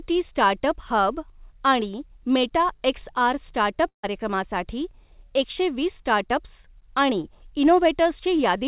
startup hub आणि Meta XR startup कार्यक्रमासाठी एकशे वीस स्टार्टअप्स आणि इनोव्हेटर्सची यादी